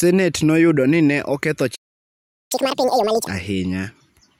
Senate noyudo ni ne oketho chik marpiny e yo malich ahinya,